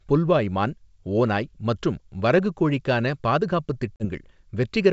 புல்வாய் மான், ஓநாய் மற்றும் வரகுக் கோழிக்கான பாதுகாப்புத் திட்டங்கள்